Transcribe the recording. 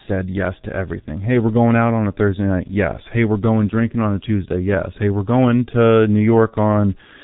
said yes to everything. Hey, we're going out on a Thursday night. Yes. Hey, we're going drinking on a Tuesday. Yes. Hey, we're going to New York on